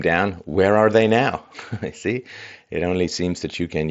down. Where are they now? See, it only seems that you can